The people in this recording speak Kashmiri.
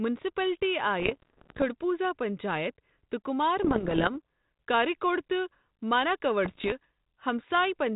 میونسپلٹی آیہِ تھوڈپوزا پنچایت تہٕ کمارمنٛگلم، کاریکوڈ تہٕ ماناکاوڈچہِ ہمسایہِ